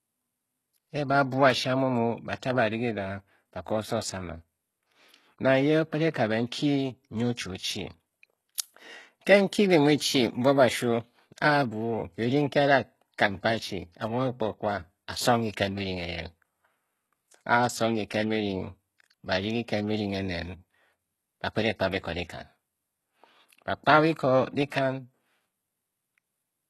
e e ba buu ashi amumuu ba ta bari kira ba ko odo sama, nang ye o kped e-kabe nkyi nyi o chi o chi ke nki bi mu byi chiyi mbuob kashu a a buu ki rdying nki a da kan kpa achi a wunghe kpa okwa a song kiken birdying eyen, a a song kiicen birdying, ba rdyi kiken birdying enen ba kped ekpa biko dikan, ba kpa bikp dikan